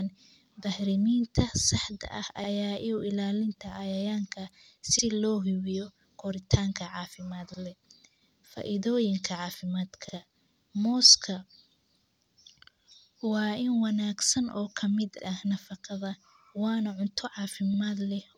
Daxriminta saaxda ah iyo ilalinta cayayanka si lo hibeyo koritanka cafiimaadka, Faidooyiinka cafiimaadka, mooska waa in wanagsan o kamiid ah nafaqadha wana cunto cafimaad leh